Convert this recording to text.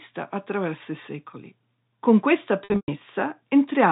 attraverso i secoli. Con questa premessa entriamo